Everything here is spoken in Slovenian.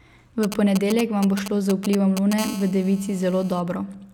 V ponedeljek vam bo šlo z vplivom lune v devici zelo dobro.